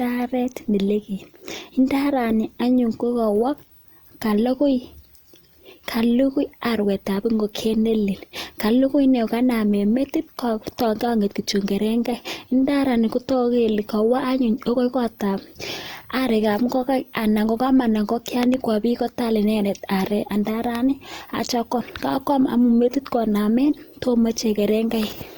indaret ne lekei. Indarani anyun ko kawa, kalugui arwet ap ngokiet ne lel. Kalugui , kaname metiit, kang'et kityp kerengaiik. Indarani kotaku kole kawa any akoi kot ap areek ap ingokai, anan ko kamanda ingikiani kowa pi kotal inendet arek indarani atiam koam. Kakoam, ame metit konamen to icheg kerengaik.